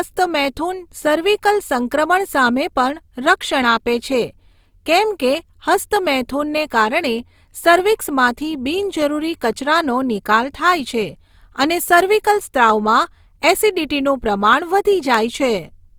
હસ્ત મૈથુન સર્વીકલ સંક્રમણ સામે પણ રક્ષણ આપે છે, કેમ કે હસ્ત મૈથુનને કારણે સર્વીક્સમાંથી બિન જરુરી કચરાનો નિકાલ થાય છે અને સર્વીકલ સ્ત્રાવમાં એસિડીટીનું પ્રમાણ વધી જાય છે.